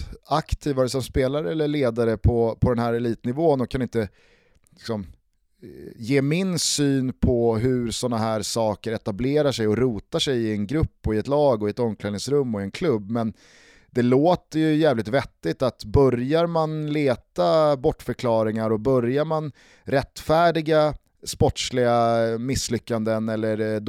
aktiv aktivare som spelare eller ledare på, på den här elitnivån och kan inte liksom, ge min syn på hur sådana här saker etablerar sig och rotar sig i en grupp och i ett lag och i ett omklädningsrum och i en klubb. Men det låter ju jävligt vettigt att börjar man leta bortförklaringar och börjar man rättfärdiga sportsliga misslyckanden eller eh,